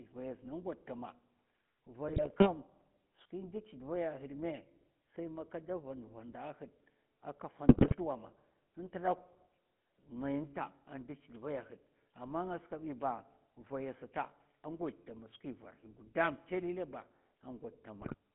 vaya sa aa ngwad tama vaya kam skwin dè chèd vaya had mè sai man kada van vanda had aka fan bultu a ma ntdauk mayan nta aman a chèd vaya haè amma ngas kabi ba vaya sata a nguɗ'tama skwi varhi gudam tèlèlè ba a ngwad tama